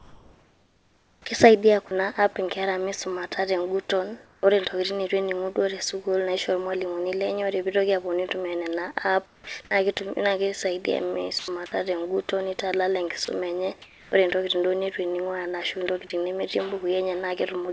Keisaidia Kuna apps ing'era meisumata te ng'uton, ore intokitin neitu ening'u duo te sukuul naishoo duo ilmwalimuni lenye neitoki apuonu aitumia Nena apps, naake keisaidia meisumata te ng'uton neitalala enkisuma enye to ntokitin duo neitu ening'u ashuu ntokitin nemetii imbukui enye naake etumu